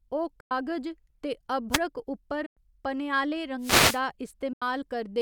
ओह् कागज ते अभ्रक उप्पर पनेआले रंगें दा इस्तेमाल करदे